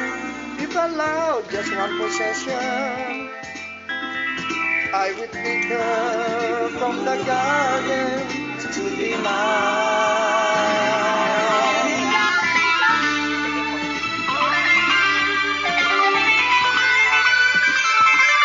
just one possession. I would pick her from the garden to be mine.